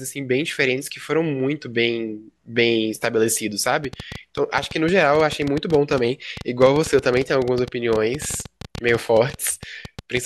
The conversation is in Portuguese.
assim bem diferentes que foram muito bem bem estabelecidos, sabe? Então, acho que no geral eu achei muito bom também. Igual você, eu também tenho algumas opiniões meio fortes,